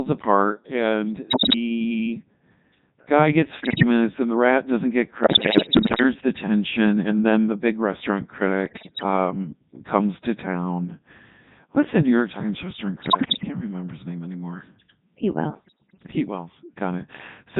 apart and the guy gets famous and the rat doesn't get credit and there's the tension and then the big restaurant critic um, comes to town. What's the New York Times restaurant critic? I can't remember his name anymore. Pete Wells. Pete Wells, got it.